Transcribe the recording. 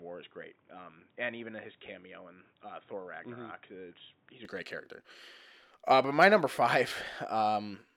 War is great, um, and even his cameo in uh, Thor Ragnarok, mm-hmm. he's a great character. Uh, but my number five, um,